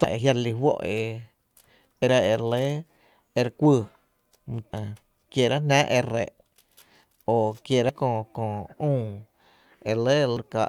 a jia’ re lí fó’ e kiera e re kuýý, my kierá’ jnáá’ e ree’ o kierá’ köö köö üü e re re ká’